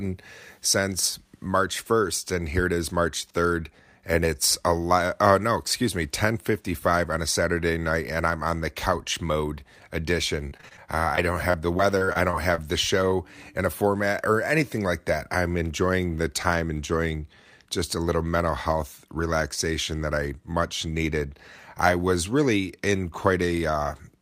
since March 1st and here it is March 3rd and it's a lot. uh, no, excuse me, 10:55 on a Saturday night, and I'm on the couch mode edition. Uh, I don't have the weather, I don't have the show in a format or anything like that. I'm enjoying the time, enjoying just a little mental health relaxation that I much needed. I was really in quite a uh,